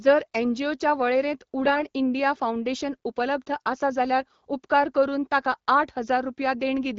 जर एनजीओच्या वळेरेंत उडाण इंडिया फाउंडेशन उपलब्ध आसा जाल्यार उपकार करून ताका आठ हजार रुपया देणगी दी.